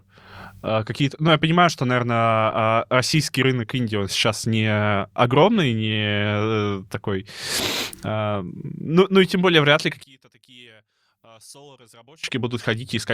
а, какие-то... Ну, я понимаю, что, наверное, а, российский рынок Индии, он сейчас не огромный, не э, такой... ну, ну и тем более вряд ли какие-то такие соло-разработчики будут ходить и искать